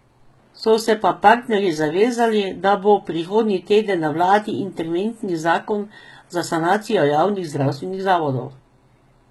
So se pa partnerji zavezali, da bo prihodnji teden na vladi interventni zakon za sanacijo javnih zdravstvenih zavodov.